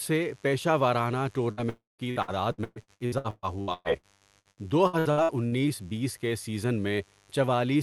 سے، پیشہ ورانہ ٹورنامنٹس کی تعداد میں اضافہ ہوا ہے، دو ہزار انیس بیس کے سیزن میں چوالیس